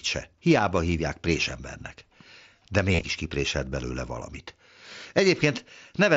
se. Hiába hívják présembernek. De mégis kipréselt belőle valamit. Egyébként